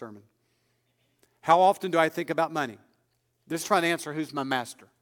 sermon. How often do I think about money? This trying to answer who's my master.